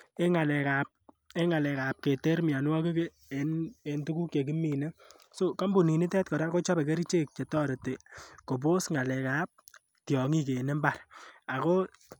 en ng'alek ab keter mionwogik en tuguk chekimine so kampunit nitet kora kochobe kerichek chetoreti kobos ng'alek ab tiong'ik en mbar ako